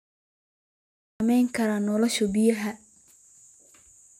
saamayn karaan nolosha biyaha.